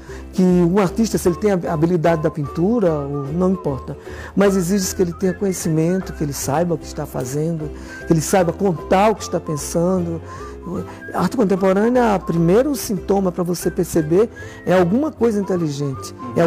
que um artista, se ele tem a habilidade da pintura, não importa, mas exige que ele tenha conhecimento, que ele saiba o que está fazendo, que ele saiba contar o que está pensando. A arte contemporânea, primeiro sintoma para você perceber é alguma coisa inteligente, é